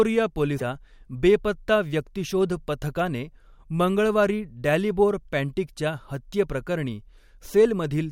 पोलिसांच्या बेपत्ता व्यक्तीशोध पथकाने मंगळवारी डॅलिबोर पँटिकच्या हत्येप्रकरणी सेल मधील